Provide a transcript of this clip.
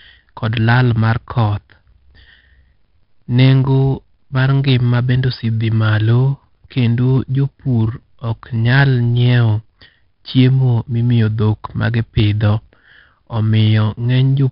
kod lal mar koth. Nengo mar ngima bende osedhi malo, kendo jopur ok nyal nyiewo chiemo maimiyo dhok magipidho. Omiyo ng'eny